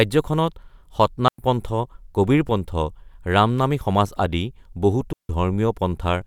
ৰাজ্যখনত সতনামপন্থ, কবীৰপন্থ, ৰামনামী সমাজ আদি বহুতো ধৰ্মীয় পন্থাৰ